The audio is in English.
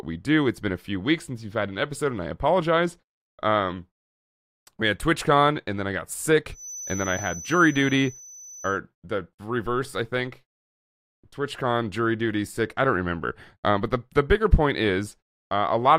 we do. It's been a few weeks since you've had an episode, and I apologize. Um, we had TwitchCon, and then I got sick, and then I had jury duty, or the reverse, I think. TwitchCon, jury duty, sick. I don't remember. Um, but the the bigger point is, uh, a lot